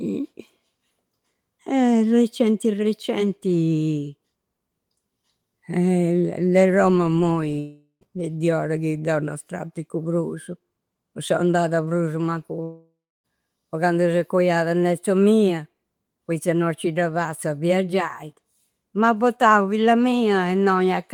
Eh! Recenti, recenti, e de Roma moi, de di ora chi deu no pratticu prusu. Seu andada prusu mancu po candu s'è coiada netta mia, poitta no ci da fazzu a viaggiai. M'a pottau filla mia, innoi